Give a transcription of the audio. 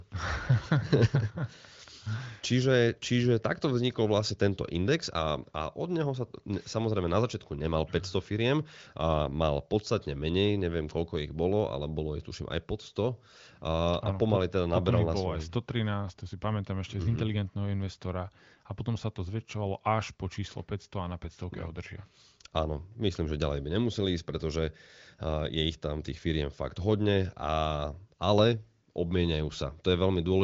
Čiže, čiže takto vznikol vlastne tento index a, a od neho sa samozrejme na začiatku nemal 500 firiem, a mal podstatne menej, neviem koľko ich bolo, ale bolo ich tuším aj pod 100 a, a pomaly teda nabral na svoje. 113, to si pamätám ešte mm-hmm. z mhm. inteligentného investora a potom sa to zväčšovalo až po číslo 500 a na 500 ho držia. Áno, myslím, že ďalej by nemuseli ísť, pretože uh, je ich tam tých firiem fakt hodne, a, ale obmieniajú sa. To je veľmi dôležité